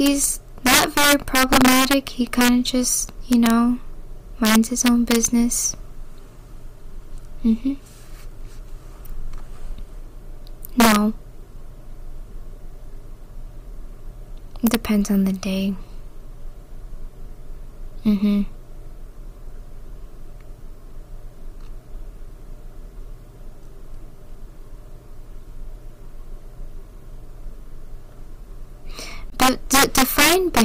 he's not very problematic. He kind of just, you know, minds his own business. Mm-hmm. No, it depends on the day. Mm-hmm. But d- define